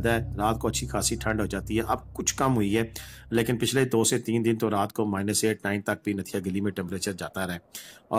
है रात को अच्छी खासी ठंड हो जाती है अब कुछ कम हुई है लेकिन पिछले दो से तीन दिन तो रात को माइनस एट नाइन तक भी नथिया गली में टेम्परेचर जाता रहे